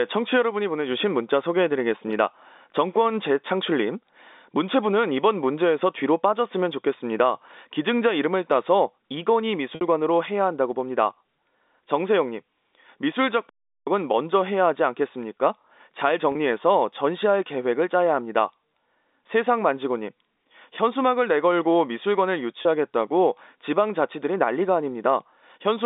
청취 여러분이 보내주신 문자 소개해드리겠습니다. 정권 재창출님, 문체부는 이번 문제에서 뒤로 빠졌으면 좋겠습니다. 기증자 이름을 따서 이건희 미술관으로 해야 한다고 봅니다. 정세영님, 미술 작품 분석은 먼저 해야 하지 않겠습니까? 잘 정리해서 전시할 계획을 짜야 합니다. 세상 만지고님, 현수막을 내걸고 미술관을 유치하겠다고 지방자치들이 난리가 아닙니다. 현수막